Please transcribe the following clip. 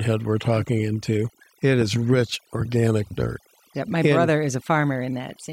head we're talking into. It is rich organic dirt. Yep. My and, brother is a farmer in that same